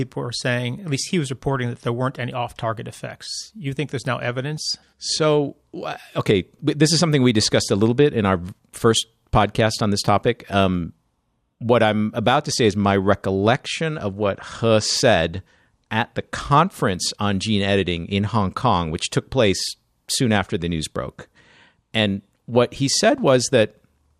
people were saying, at least he was reporting that there weren't any off-target effects. You think there's now evidence? So uh, okay, this is something we discussed a little bit in our first podcast on this topic. Um, what I'm about to say is my recollection of what He said at the conference on gene editing in Hong Kong, which took place soon after the news broke. And what he said was that